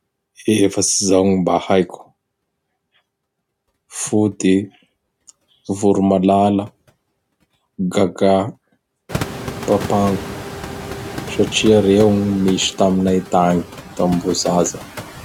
Efatsy izao gny mba haiko: Fody, Voro Malala, Gaga, Papango. Satria reo gn misy tanminay tagny tam mbô zaza.